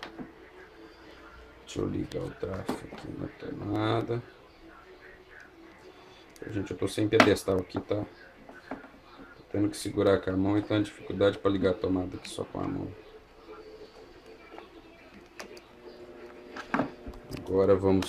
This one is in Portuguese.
Deixa eu ligar o tráfego aqui na tomada. Gente, eu tô sem pedestal aqui, tá? Tô tendo que segurar com a mão, então é dificuldade para ligar a tomada aqui só com a mão. Agora vamos